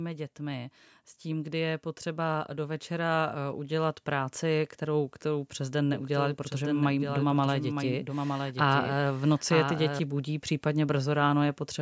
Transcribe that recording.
dětmi, s tím, kdy je potřeba do večera eh, udělat práci, kterou, kterou přes den neudělali, protože mají doma malé děti. A eh, v noci je ty děti budí, případně brzo ráno je potřeba